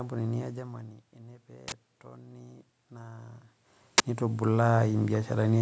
nkampunini e Germany ene pee toni naa neitubulaa ibiasharani